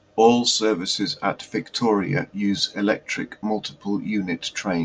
All services at Victoria use electric multiple unit